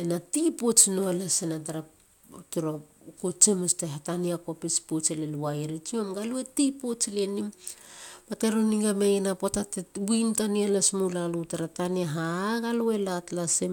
ena ti pouts nua lasina tara ko tsimus te hatania pouts len waier i tsiom. galo ti pouts lenim. ga te ron niga meiena. poata te win tania las mulalu tara tania. a. galo tu lasim.